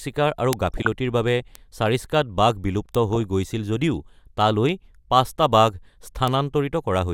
চিকাৰ আৰু গাফিলতিৰ বাবে ছাৰিস্কাত বাঘ বিলুপ্ত হৈ গৈছিল যদিও তালৈ ৫টা বাঘ স্থানান্তৰিত কৰা